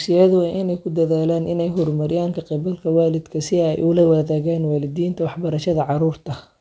Dugsiyadu waa inay ku dadaalaan inay horumariyaan ka-qaybgalka waalidka si ay ula wadaagaan waalidiinta waxbarashada carruurta.